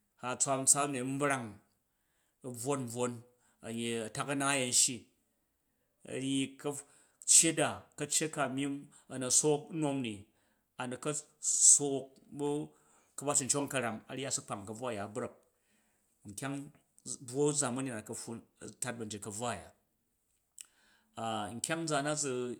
Hat tsaap ntswam ji n brang a bvwon bvwon a̱nyyi a̱tak a̱naai an shyi a ryyi ka̱ceceta, ka̱cecat ka a̱ nyimm a̱ na sook nnom ni a nu ka sook bu a ka̱bacin cong ka̱ram, a nyyi a su kpang ka̱ bvwa a̱ya u̱ brak, bvwo zamani na ka̱pffu a̱ tat ba̱njit ka̱bvwa a̱ya nkyang nzaan na za